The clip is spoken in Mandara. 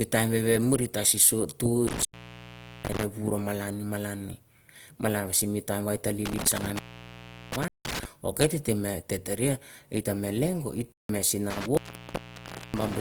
taim vevemuir i ta si so tur vur malan ni, malan simi taim e ta lili ok tete mi te taria ita me lengo it mi sinavo bur